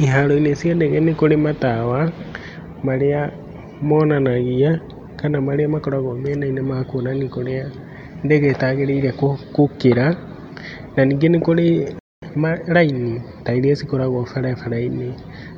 Iharo-inĩ cia ndege nĩ kũrĩ matawa, marĩa monanagia kana marĩa makoragwo mĩena-inĩ makuonania kũrĩa ndege itagĩrĩirwo gũkĩra, na ningĩ nĩ kũrĩ ma raini ta iria cikoragwo barabara-inĩ